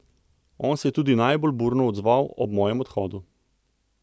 On se je tudi najbolj burno odzval ob mojem odhodu.